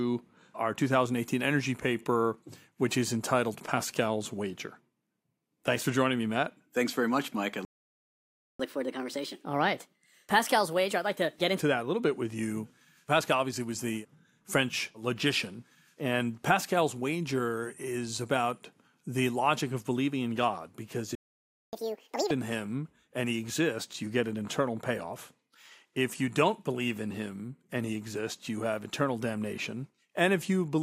our 2018 energy paper, which is entitled Pascal's Wager. Thanks for joining me, Matt. Thanks very much, Mike. I look forward to the conversation. All right. Pascal's Wager, I'd like to get into that a little bit with you. Pascal obviously was the French logician, and Pascal's Wager is about the logic of believing in God, because if you believe in Him and He exists, you get an internal payoff. If you don't believe in him and he exists, you have eternal damnation. And if you